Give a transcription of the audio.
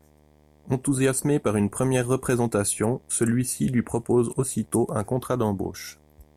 Enthousiasmé par une première représentation, celui ci lui propose aussitôt un contrat d'embauche.